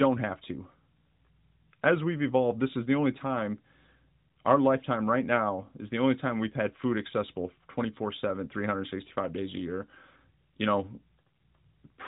don't have to. As we've evolved, this is the only time our lifetime right now is the only time we've had food accessible 24/7, 365 days a year. You know,